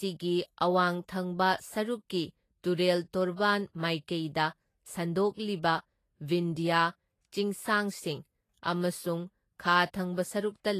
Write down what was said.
ꯃꯁꯤꯒꯤ ꯑꯋꯥꯡ ꯊꯪꯕ ꯁꯔꯨꯛꯀꯤ ꯇꯨꯔꯦꯜ ꯇꯣꯔꯕꯥꯟ ꯃꯥꯏꯀꯩꯗ ꯁꯟꯗꯣꯛꯂꯤꯕ ꯕꯤꯟꯙ꯭ꯌꯥ ꯆꯤꯡꯁꯥꯡꯁꯤꯡ ꯑꯃꯁꯨꯡ ꯈꯥ ꯊꯪꯕ ꯁꯔꯨꯛꯇ